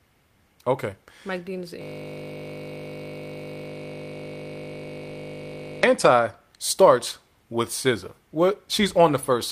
Okay. Mike Dean is the anti starts with SZA. What she's on the first